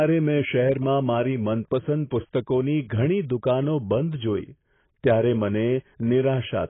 જ્યારે મેં શહેરમાં મારી મનપસંદ પુસ્તકોની ઘણી દુકાનો બંધ જોઈ, ત્યારે મને નિરાશા